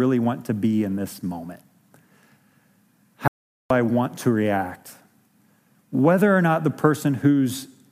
really want to be in this moment? How I want to react? Whether or not the person who's